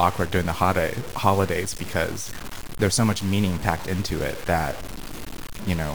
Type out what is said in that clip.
awkward during the holiday, holidays because there's so much meaning packed into it that, you know,